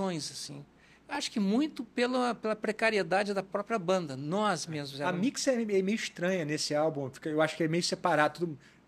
assim. Acho que muito pela, pela precariedade da própria banda, nós mesmos. Éramos... A mix é, é meio estranha nesse álbum, eu acho que é meio separado, tudo,